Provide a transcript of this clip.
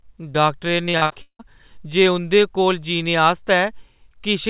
डाक्टरै ने आखेआ जे उंʼदे कोल जीने आस्तै किश